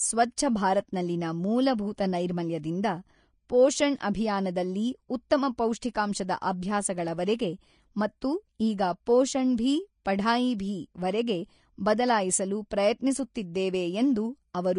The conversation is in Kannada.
ಸ್ವಚ್ಛಭಾರತ್ನಲ್ಲಿನ ಮೂಲಭೂತ ನೈರ್ಮಲ್ಯದಿಂದ, ಪೋಷಣ್ ಅಭಿಯಾನದಲ್ಲಿ ಉತ್ತಮ ಪೌಷ್ಟಿಕಾಂಶದ ಅಭ್ಯಾಸಗಳವರೆಗೆ ಮತ್ತು ಈಗ ಪೋಷಣ್ ಭಿ, ಪಢಾಯಿ ಭಿ ವರೆಗೆ ಬದಲಾಯಿಸಲು ಪ್ರಯತ್ನಿಸುತ್ತಿದ್ದೇವೆ ಎಂದು ಅವರು